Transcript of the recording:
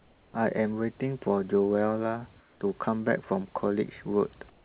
I Am waiting For Joella to Come Back from College Road